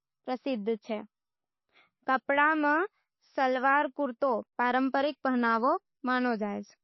पसंद छे। कपड़ा में शलवार-कुर्ता पारंपरिक पहरावो होवे।